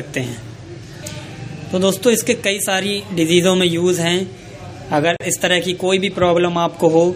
सकते हैं तो दोस्तों इसके कई सारी डिजीज़ों में यूज़ हैं अगर इस तरह की कोई भी प्रॉब्लम आपको हो